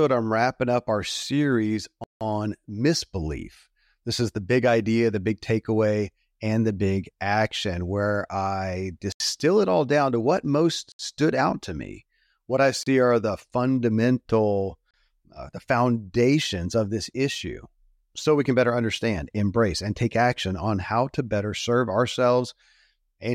I'm wrapping up our series on misbelief. This is the big idea, the big takeaway, and the big action, where I distill it all down to what most stood out to me what I see are the fundamental, uh, the foundations of this issue so we can better understand, embrace, and take action on how to better serve ourselves and